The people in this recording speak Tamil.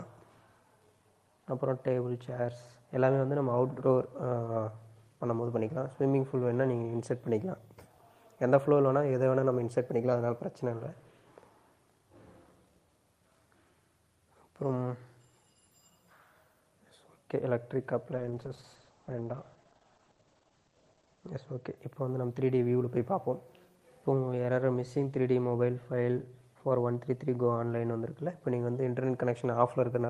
அப்புறம் டேபிள் சேர்ஸ் எல்லாமே வந்து நம்ம அவுட்டோர் பண்ணும்போது பண்ணிக்கலாம் ஸ்விம்மிங் ஃபூல் வேணால் நீங்கள் இன்சர்ட் பண்ணிக்கலாம் எந்த ஃப்ளோவில் வேணால் எதை வேணால் நம்ம இன்சர்ட் பண்ணிக்கலாம் அதனால் பிரச்சனை இல்லை அப்புறம் எஸ் ஓகே எலக்ட்ரிக் அப்ளையன்சஸ் வேண்டாம் எஸ் ஓகே இப்போ வந்து நம்ம த்ரீ டி வியூவில் போய் பார்ப்போம் இப்போ உங்கள் யாராவது missing three D mobile file four one three three go online வந்திருக்குல்ல இப்போ நீங்கள் வந்து இன்டர்நெட் கனெக்ஷன் ஆஃபில் இருக்கிறனால